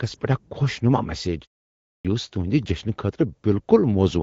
cakes پٮ۪ٹھ اکھ خۄش نُما مسیج، یس تُہندِ جشنہٕ خٲطرٕ بالکل موزوں